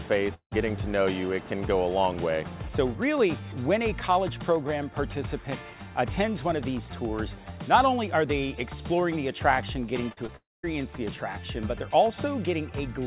face getting to know you, it can go a long way. So really, when a college program participant attends one of these tours, not only are they exploring the attraction, getting to experience the attraction, but they're also getting a